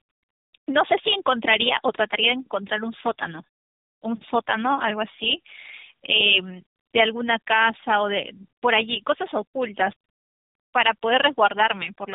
No sé si encontraría o trataría de encontrar un sótano, un sótano, algo así, em, de alguna casa o de por allí, cosas ocultas para poder resguardarme, por lo